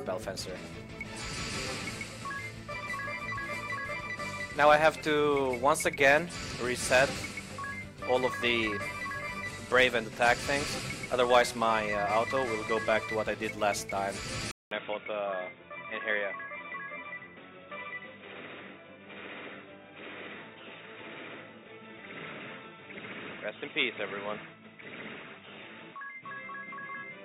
Spellfencer. Now I have to once again reset all of the brave and attack things, otherwise my uh, auto will go back to what I did last time when I fought uh, in Rest in peace, everyone.